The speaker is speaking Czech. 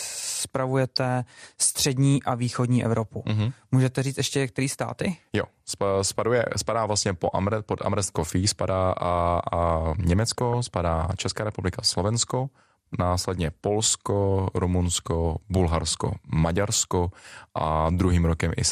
spravujete střední a východní Evropu. Mm-hmm. Můžete říct ještě, který státy? Jo, spaduje, spadá vlastně po Amre, pod Amrest Coffee, spadá a, a Německo, spadá Česká republika, Slovensko, následně Polsko, Rumunsko, Bulharsko, Maďarsko a druhým rokem i